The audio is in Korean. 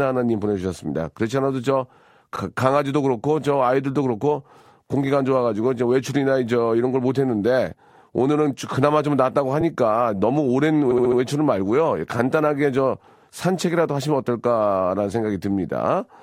하나하나님 보내주셨습니다. 그렇지 않아도 저, 강아지도 그렇고, 저 아이들도 그렇고, 공기가 안 좋아가지고, 이제 외출이나 이제 이런 걸 못했는데, 오늘은 그나마 좀 낫다고 하니까 너무 오랜 외출은 말고요. 간단하게 저 산책이라도 하시면 어떨까라는 생각이 듭니다.